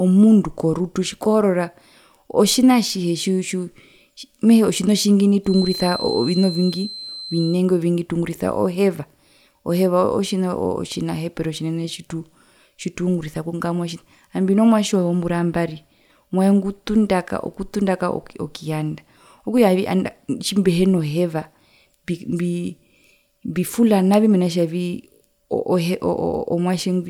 omundu korutu tjikohorora otjina atjihe tju tju mehee otjina otjingi nai tungurisa ovina ovingi ovinenge ovingi tungurisa oheva, oheva otjina otjinahepero tjinenen tjitu tjitu tungurisa kungamwa tjina ami mbino mwatje wozombura mbari omwatje ngo utundaka okutundaka okuyanda okutjavii tjimbihino heva mbii mbivula navi mena rokutjavii mena rokutja omwatje ngwi